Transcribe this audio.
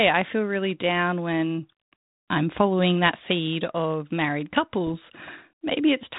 I feel really down when I'm following that feed of married couples, maybe it's